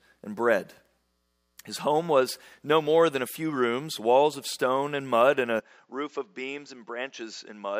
and bread. His home was no more than a few rooms, walls of stone and mud, and a roof of beams and branches and mud.